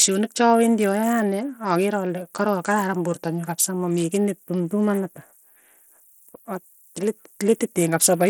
paishonik cha wendi ayae ane, akere ale karo kararan porto nyu kapsa mamii kiy netumtumon ata, lit lititen kapsa